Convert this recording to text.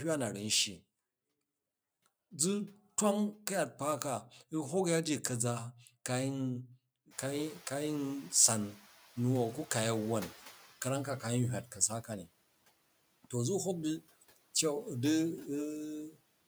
hywa na ni n shyi, za twang ka̱yat kpa ka u̱ hok yan ji ka̱za ka yin, ka yi ka yin san nuhu a̱ ku kai a̱ wwon ka̱ram ka ka yin hywat ka̱sa ka ni, to zu hwok di